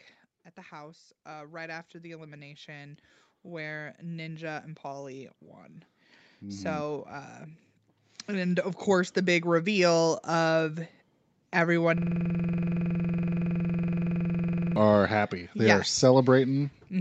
at the house uh, right after the elimination where Ninja and Polly won. Mm-hmm. So, uh, and of course, the big reveal of everyone are happy. They yeah. are celebrating.